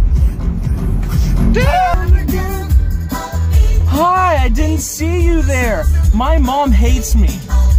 see you there. My mom hates me.